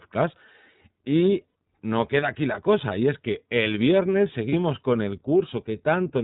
podcast. Y no queda aquí la cosa, y es que el viernes seguimos con el curso que tanto